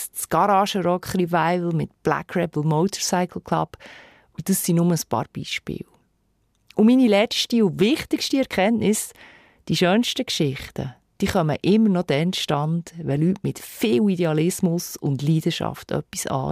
das Garage Rock Revival mit Black Rebel Motorcycle Club. Und das sind nur ein paar Beispiele. Und meine letzte und wichtigste Erkenntnis, die schönsten Geschichten, die kommen immer noch dann stand, wenn Leute mit viel Idealismus und Leidenschaft etwas